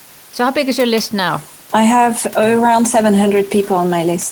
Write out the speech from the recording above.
so how big is your list now i have around 700 people on my list